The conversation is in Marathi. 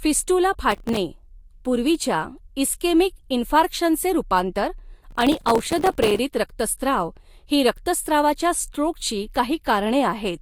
फिस्टुला फाटणे, पूर्वीच्या इस्केमिक इंफार्क्शनचे रूपांतर आणि औषध प्रेरित रक्तस्त्राव ही रक्तस्त्रावाच्या स्ट्रोकची काही कारणे आहेत.